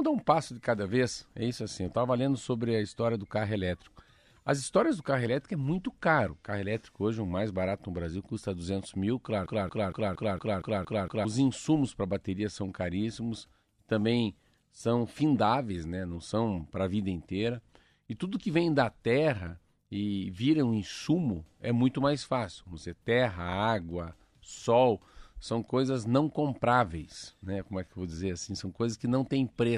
dar um passo de cada vez. É isso assim. Eu estava lendo sobre a história do carro elétrico. As histórias do carro elétrico é muito caro. O carro elétrico hoje, o mais barato no Brasil, custa 200 mil, claro Os insumos para bateria são caríssimos, também são findáveis, né? não são para a vida inteira. E tudo que vem da terra e vira um insumo é muito mais fácil. Vamos dizer, terra, água, sol, são coisas não compráveis, né? Como é que eu vou dizer assim? São coisas que não têm preço,